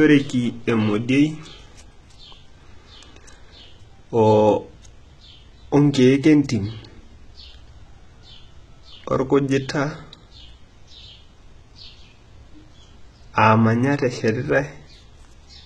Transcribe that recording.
emodiei, onkeek entim, orkujita, aamanyat eshetitae,